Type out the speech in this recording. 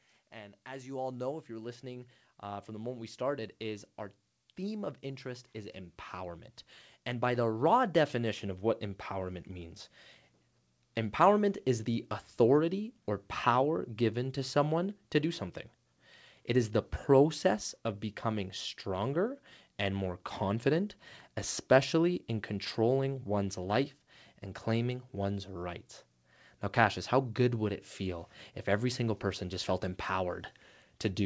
And as you all know, if you're listening uh, from the moment we started, is our theme of interest is empowerment. And by the raw definition of what empowerment means, empowerment is the authority or power given to someone to do something. It is the process of becoming stronger and more confident, especially in controlling one's life and claiming one's rights. Now, Qashus, how good would it feel if every single person just felt empowered to